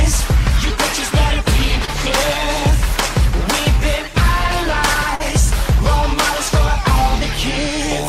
You bitches better we We've been idolized Role models for all the kids